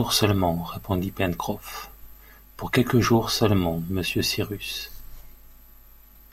seulement, répondit Pencroff, pour quelques jours seulement, monsieur Cyrus